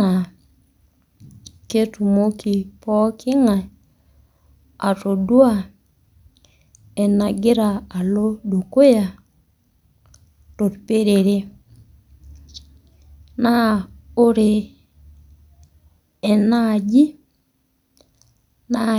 naa ketumoki pooking'ai atodua enagira alo dukuya tolperere. Naa ore enaaji naa